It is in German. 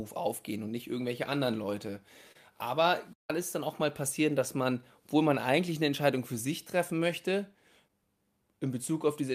aufgehen und nicht irgendwelche anderen Leute. Aber kann es dann auch mal passieren, dass man, obwohl man eigentlich eine Entscheidung für sich treffen möchte, in Bezug auf diese